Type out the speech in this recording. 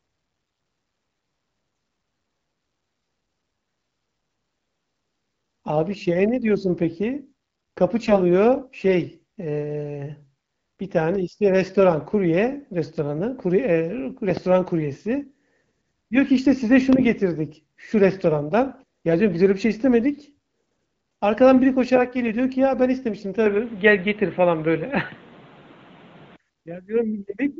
Abi şeye ne diyorsun peki? Kapı çalıyor şey eee, bir tane işte restoran kurye restoranı kurye, e, restoran kuryesi. Diyor ki işte size şunu getirdik şu restorandan. Ya diyorum biz öyle bir şey istemedik. Arkadan biri koşarak geliyor diyor ki ya ben istemiştim tabii gel getir falan böyle. Ya diyorum yemek